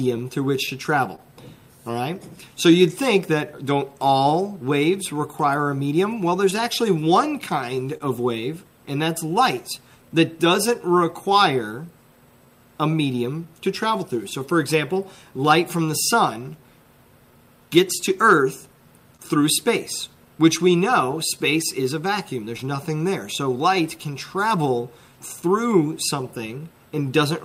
through which to travel all right? So you'd think that don't all waves require a medium? Well, there's actually one kind of wave, and that's light, that doesn't require a medium to travel through. So for example, light from the sun gets to Earth through space, which we know space is a vacuum. There's nothing there. So light can travel through something and doesn't